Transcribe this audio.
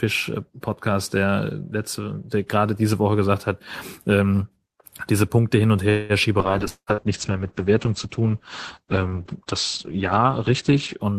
Podcast, der letzte, der gerade diese Woche gesagt hat, ähm, diese Punkte hin und her Schieberei, das hat nichts mehr mit Bewertung zu tun. Ähm, das ja, richtig, und